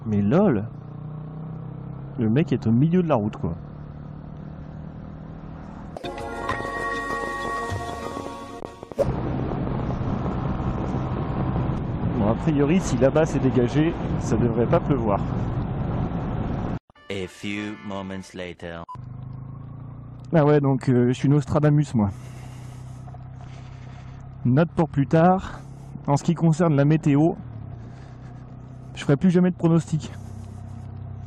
Mais lol Le mec est au milieu de la route, quoi. Bon, a priori, si là-bas c'est dégagé, ça devrait pas pleuvoir. A few moments later. Ah ouais, donc euh, je suis Nostradamus, moi. Note pour plus tard, en ce qui concerne la météo, je ferai plus jamais de pronostic.